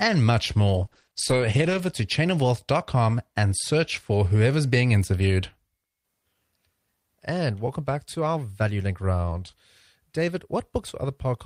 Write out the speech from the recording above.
and much more. So head over to chainofwealth.com and search for whoever's being interviewed. And welcome back to our Value Link round. David, what books or other podcasts